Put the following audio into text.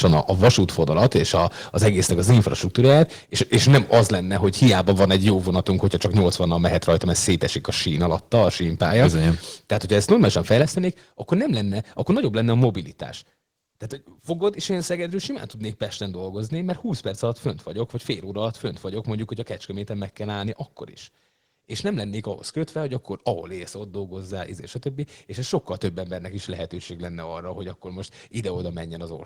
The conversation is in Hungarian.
a, a vasútfonalat és a, az egésznek az infrastruktúráját, és, és nem az lenne, hogy hiába van egy jó vonatunk, hogyha csak 80-nal mehet rajta, mert szétesik a sín alatta, a sínpálya. Tehát, hogyha ezt normálisan fejlesztenék, akkor nem lenne, akkor nagyobb lenne a mobilitás. Tehát, hogy fogod, és én Szegedről simán tudnék Pesten dolgozni, mert 20 perc alatt fönt vagyok, vagy fél óra alatt fönt vagyok, mondjuk, hogy a kecskeméten meg kell állni akkor is. És nem lennék ahhoz kötve, hogy akkor ahol élsz, ott dolgozzál, és izé, stb. és ez sokkal több embernek is lehetőség lenne arra, hogy akkor most ide-oda menjen az